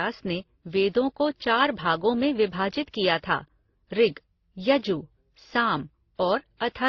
ने वेदों को चार भागों में विभाजित किया था ऋग, यजु, साम और अथर्व।